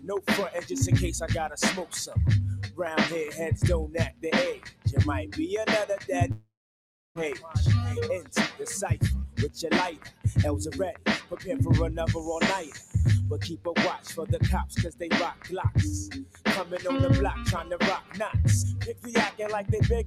No front end just in case I gotta smoke some. Round here, heads don't act the age. There might be another dead page. Into the cipher with your lighter. L's already prepare for another all nighter. But keep a watch for the cops, cause they rock glocks coming on the block trying to rock knots. Pick the acting like they bigger than